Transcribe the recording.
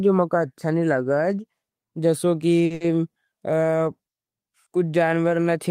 जो मका अच्छा नहीं लगाज। जसो की कुछ जानवर नहीं शे,